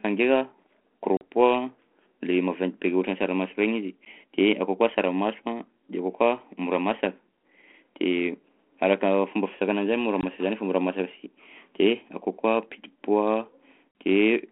akagny ndraika grô pois le maventy be ohatran'ny saramaso regny izy, de akao koa saramaso a, de akao koa moramasaka, de araka fomba fizaka ananjy zay moramasaka zany efa mora masaka si, de akao koa pit pois, de